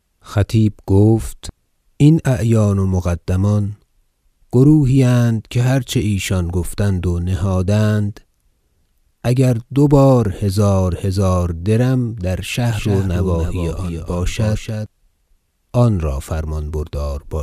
خطیب گفت این اعیان و مقدمان گروهی اند که هرچه ایشان گفتند و نهادند اگر دو بار هزار هزار درم در شهر و نواحی آن باشد آن را فرمان بردار